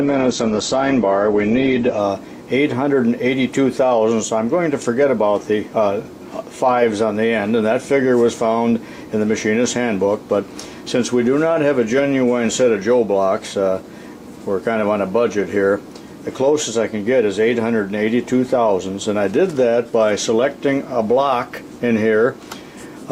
minutes on the sine bar, we need uh, 882,000, so I'm going to forget about the uh, fives on the end, and that figure was found in the machinist's handbook, but since we do not have a genuine set of Jo blocks, uh, we're kind of on a budget here, the closest I can get is 882 thousandths, and I did that by selecting a block in here,